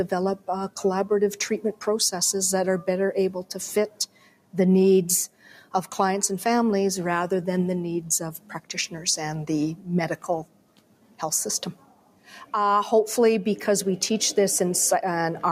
develop uh, collaborative treatment processes that are better able to fit the needs of clients and families rather than the needs of practitioners and the medical health system. Uh, hopefully, because we teach this in, uh, in